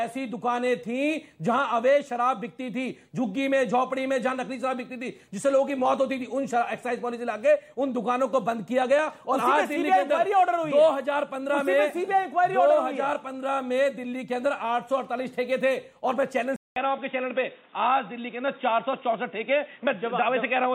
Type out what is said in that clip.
ऐसी दुकानें थी जहां अवैध शराब बिकती थी झुग्गी में झोपड़ी में जहां नकली शराब बिकती थी जिससे लोगों की मौत होती थी उन एक्साइज पॉलिसी लाके उन दुकानों को बंद किया गया और आज दिल्ली के अंदर दो हजार पंद्रह में दो हजार पंद्रह में दिल्ली के अंदर आठ सौ अड़तालीस ठेके थे और मैं चैनल से कह रहा हूं आपके चैनल पे आज दिल्ली के अंदर चार सौ चौसठ ठेके मैं दावे से कह रहा हूँ